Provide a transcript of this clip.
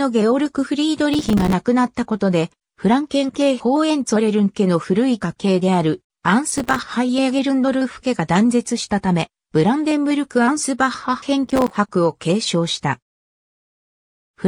のゲオルク・フリードリヒが亡くなったことで、フランケン系ホーエンツォレルン家の古い家系である、アンスバッハ・イエーゲルンドルフ家が断絶したため、ブランデンブルク・アンスバッハ辺境博を継承した。フ